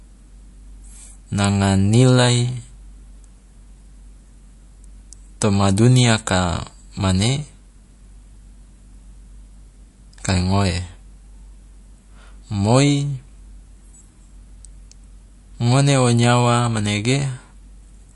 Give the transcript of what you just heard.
nanga nilai toma duniaka mane kai ngoe. Moi, ngone o nyawa manege